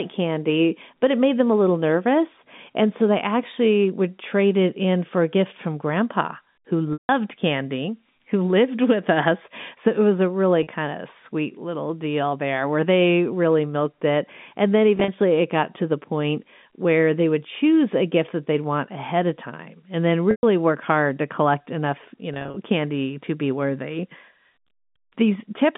candy, but it made them a little nervous. And so they actually would trade it in for a gift from grandpa who loved candy who lived with us. So it was a really kind of sweet little deal there where they really milked it. And then eventually it got to the point where they would choose a gift that they'd want ahead of time and then really work hard to collect enough, you know, candy to be worthy. These tips